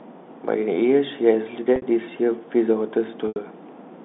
but in the eight years she has lived there this year feels the hottest to her